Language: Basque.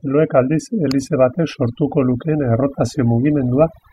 flageloak, aldiz, helize batek sortuko lukeen errotazio-mugimendua